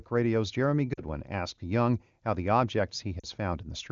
Radio's Jeremy Goodwin asked Young how the objects he has found in the street